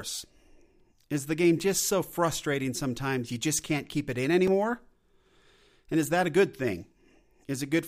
course? Is the game just so frustrating sometimes you just can't keep it in anymore? And is that a good thing? Is it good